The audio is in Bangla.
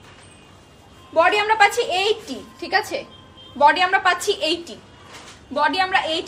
বডি আমরা পাচ্ছি এইটটি ঠিক আছে বডি আমরা পাচ্ছি এইটি বডি আমরা এইটির